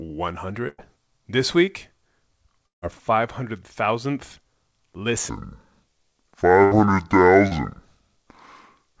100. This week, our 500,000th listen. 500,000.